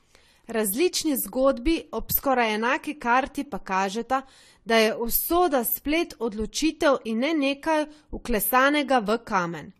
Različni zgodbi ob skoraj enaki karti pa kažeta, da je usoda splet odločitev in ne nekaj, vklesanega v kamen.